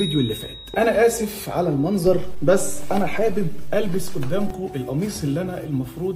الفيديو اللي فات انا اسف على المنظر بس انا حابب البس قدامكم القميص اللي انا المفروض